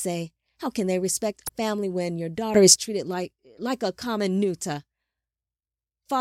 say? How can they respect our family when your daughter is treated like, like a common Nuta?